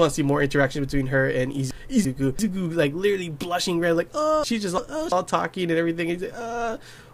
want to see more interaction between her and Izuku. Izuku like literally blushing red, like oh, oh she's just all talking and everything. He's like, uh,